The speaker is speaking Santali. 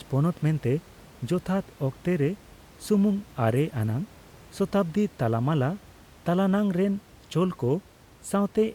ᱨᱟᱡᱽᱯᱚᱱᱚᱛ ᱢᱮᱱᱛᱮ ᱡᱚᱛᱷᱟᱛ ᱚᱠᱛᱮᱨᱮ ᱥᱩᱢᱩᱝ ᱟᱨᱮ ᱟᱱᱟᱜ ᱥᱚᱛᱟᱵᱽᱫᱤ ᱛᱟᱞᱟᱢᱟᱞᱟ ᱛᱟᱞᱟᱱᱟᱝ ᱨᱮᱱ ᱪᱳᱞᱠᱚ ᱥᱟᱣᱛᱮ